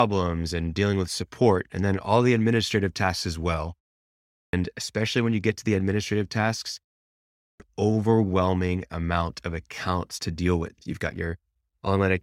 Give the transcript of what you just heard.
problems and dealing with support and then all the administrative tasks as well. And especially when you get to the administrative tasks, overwhelming amount of accounts to deal with. You've got your online